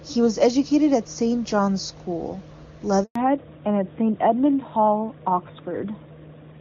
He was educated at Saint John's School, Leatherhead, and at Saint Edmund Hall, Oxford.